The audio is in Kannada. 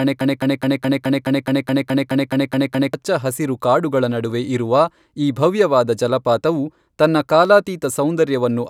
ಹಚ್ಚ ಹಸಿರು ಕಾಡುಗಳ ನಡುವೆ ಇರುವ ಈ ಭವ್ಯವಾದ ಜಲಪಾತವು ತನ್ನ ಕಾಲಾತೀತ ಸೌಂದರ್ಯವನ್ನು